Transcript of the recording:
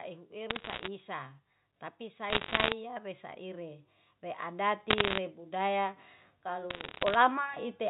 saiehueru saisa, tapi sai-sai ya isaire readati, rebudaya, kalu olama ite